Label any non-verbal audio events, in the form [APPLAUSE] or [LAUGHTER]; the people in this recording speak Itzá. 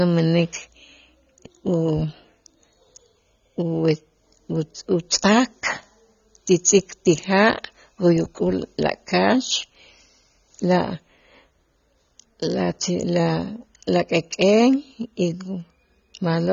umänik u u es utzä-tz'ak ti tz'ik ti ja' uyuk'ul la kax, la la [NOISE] la k'ek'en y ma'lo'